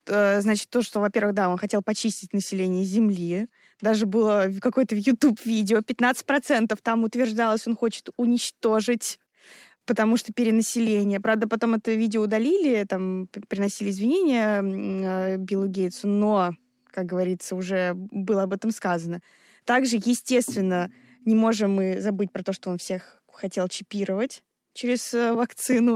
Э, значит, то, что, во-первых, да, он хотел почистить население Земли. Даже было какое-то в YouTube-видео, 15% там утверждалось, он хочет уничтожить потому что перенаселение. Правда, потом это видео удалили, там приносили извинения э, Биллу Гейтсу, но, как говорится, уже было об этом сказано. Также, естественно, не можем мы забыть про то, что он всех хотел чипировать через э, вакцину